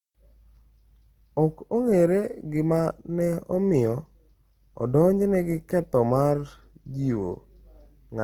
Ok ong’ere gima ne omiyo odonjne gi ketho mar jiwo